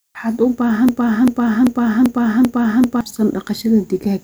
Waxaad u baahan saabsan dhaqashada digaagga.